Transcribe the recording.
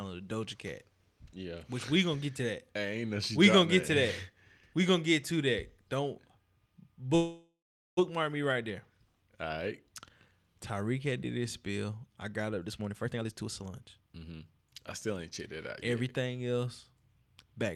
downloaded Doja Cat, yeah. Which we gonna get to that. ain't no we gonna that. get to that. We gonna get to that. Don't bookmark me right there. All right. Tyreek had did his spill. I got up this morning. First thing I listened to was Solange. Mm-hmm. I still ain't checked it out. Everything yet. else back